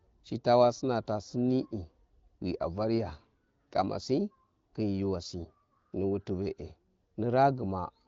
cita wa sinna ta sinni`I gha a variya kamasi khin yuuwasi ni raa gma